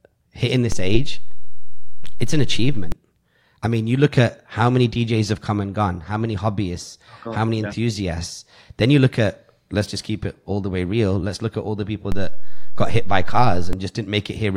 hitting this age, it's an achievement. I mean, you look at how many DJs have come and gone, how many hobbyists, oh, how many yeah. enthusiasts. Then you look at let's just keep it all the way real. Let's look at all the people that got hit by cars and just didn't make it here,